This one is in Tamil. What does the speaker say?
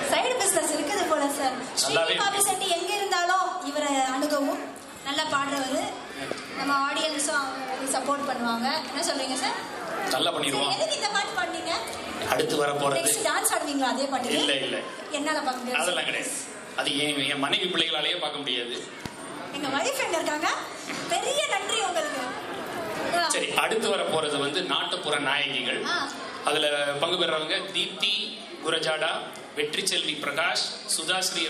சைடு பிசினஸ் இருக்குது போல சார் ஸ்ரீ பாபி இருந்தாலும் இவரை அணுகவும் நல்லா பாடுறவர் நம்ம ஆடியன்ஸும் சப்போர்ட் பண்ணுவாங்க என்ன சொல்றீங்க சார் நல்லா பண்ணிடுவோம் இந்த பாட்டு பாடுனீங்க அடுத்து வர போறது டான்ஸ் ஆடுவீங்களா அதே பாட்டு இல்ல இல்ல என்னால பார்க்க முடியாது அதெல்லாம் கிடையாது அது என் என் மனைவி பிள்ளைகளாலேயே பார்க்க முடியாது எங்க வைஃப் எங்க இருக்காங்க பெரிய நன்றி உங்களுக்கு சரி அடுத்து வர போறது வந்து நாட்டுப்புற நாயகிகள் அதுல பங்கு பெறவங்க தீப்தி குரஜாடா வெற்றி செல்வி பிரகாஷ் சுதாஸ்ரீ